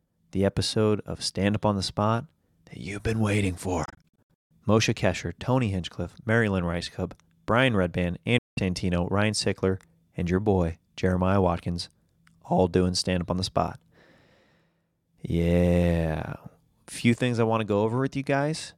The episode of Stand Up on the Spot that you've been waiting for. Moshe Kasher, Tony Hinchcliffe, Mary Lynn Rajskub, Brian Redban, Andrew Santino, Ryan Sickler, and your boy, Jeremiah Watkins, all doing Stand Up on the Spot. Yeah, few things I want to go over with you guys